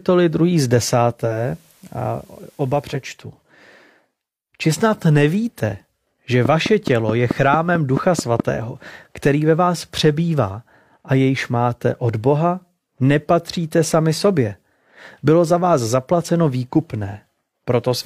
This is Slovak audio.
druhý z desáté a oba přečtu. Či snad nevíte, že vaše tělo je chrámem Ducha Svatého, který ve vás přebývá a jejž máte od Boha, nepatříte sami sobě. Bylo za vás zaplaceno výkupné, proto